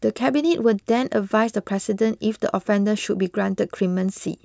the cabinet will then advise the president if the offender should be granted clemency